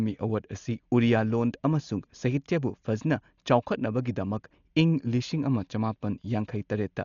award ꯑꯁꯤ ꯑꯣꯔꯤꯌꯥ ꯂꯣꯟ ꯑꯃꯁꯨꯡ ꯁꯥꯍꯤꯇ꯭ꯌꯕꯨ ꯐꯖꯅ ꯆꯥꯎꯈꯠꯅꯕꯒꯤꯗꯃꯛ ꯏꯪ ꯂꯤꯁꯤꯡ ꯑꯃ ꯆꯃꯥꯄꯟ ꯌꯥꯡꯈꯩ ꯇꯔꯦꯠꯇ